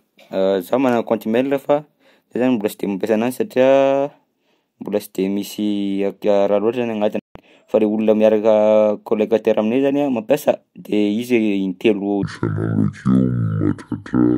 za manana compte e-mail fa za zany mbola sy de mampiasa anazy satria mbola sy de misy ak- raha loatra any agnatiny fa le olona miaraka colocataire aminahy zany a mampiasa de izy intelo isan'andro akeo mahatratra